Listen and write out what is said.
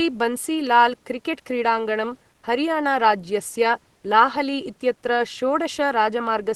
बन्सी Lal cricket क्रीडाङ्गणं हरियाणाराज्यस्य लाहली इत्यत्र षोडश राजमार्गस्य